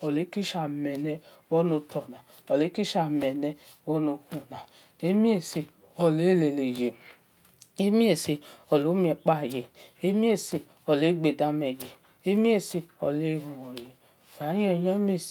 mhonotona olerasha mhwle mhornokuona rumudu emiesi neleye emiesi olurekpaye emiesi ole gbedami ye emiesi oleghonghon ye